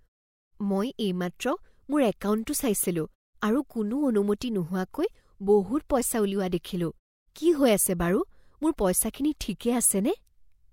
মই এইমাত্ৰ মোৰ একাউণ্টটো চাইছিলোঁ আৰু কোনো অনুমতি নোহোৱাকৈ বহুত পইচা উলিওৱা দেখিলোঁ। কি হৈ আছে বাৰু? মোৰ পইচাখিনি ঠিকেই আছেনে?